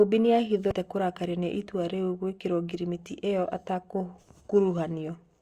Mũmbi nĩahithũrĩtie kũrakario nĩ ĩtua rĩa gwĩkĩrwo ngirimiti ĩyo ategũkuruhanio.